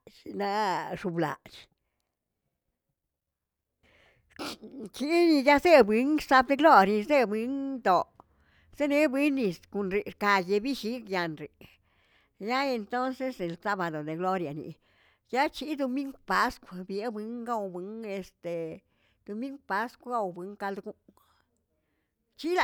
naꞌroblallꞌ, chiyazebuingch zabilori zewingədoꞌo zenewiniꞌzə kon rkaꞌyibilli ranyee ya entonces el sábado de gloria, ya c̱hi domingw paskw biewingnə ga wingə este domingw paskw gawin kald guun